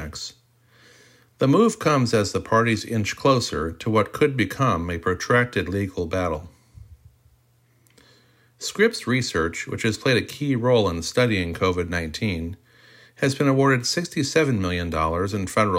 The move comes as the parties inch closer to what could become a protracted legal battle. Scripps Research, which has played a key role in studying COVID 19, has been awarded $67 million in federal